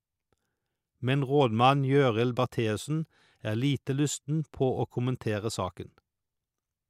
Men rådmann Gøril Bertheussen er lite lysten på å kommentere saken.